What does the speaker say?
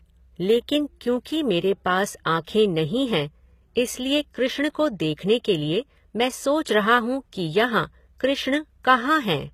लेकिन क्योंकि मेरे पास आँखें नहीं है इसलिए कृष्ण को देखने के लिए मैं सोच रहा हूँ कि यहाँ कृष्ण कहां हैं?